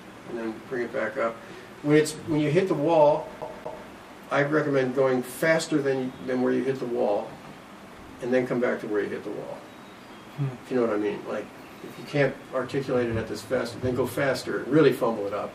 and then bring it back up. When, it's, when you hit the wall, I recommend going faster than, than where you hit the wall and then come back to where you hit the wall. Hmm. If you know what I mean. Like, if you can't articulate it at this fast, then go faster, really fumble it up,